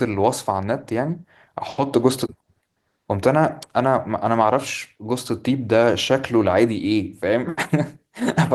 الوصفه على النت يعني احط جوزة قمت انا انا انا ما اعرفش جوزة الطيب ده شكله العادي ايه فاهم